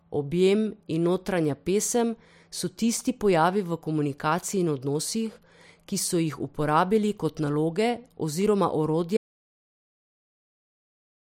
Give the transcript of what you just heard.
objem in notranja pesem so tisti pojavi v komunikaciji in odnosih, ki so jih uporabili kot naloge oziroma orodja materiala.